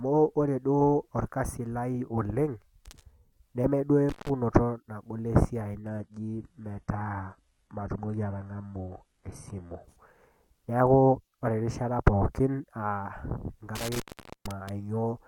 amu ore duo olkasi lai oleng' , nemeeduo empukunoto duo esiainnagol naaji nagol metaa eji matilaki atang'amu esimu. Neaku ore erishata pookin aa